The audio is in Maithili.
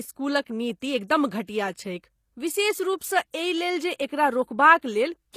स्कूलक नीति एकदम घटिया छैक, विशेष रूपसँ एहिलेल जे एकरा रोकबाक लेल